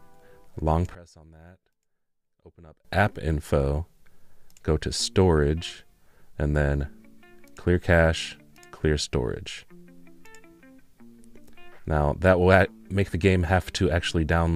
long press on that, open up app info, go to storage, and then clear cache, clear storage. Now that will make the game have to actually download